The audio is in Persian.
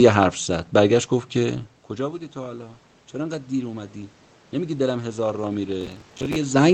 حرف زد برگشت گفت که کجا بودی تا حالا چرا انقدر دیر اومدی نمیگی دلم هزار را میره چرا یه زنگ